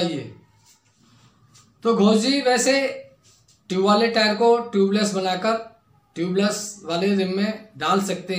बताइए तो घोष जी वैसे ट्यूब वाले टायर को ट्यूबलेस बनाकर ट्यूबलेस वाले रिम में डाल सकते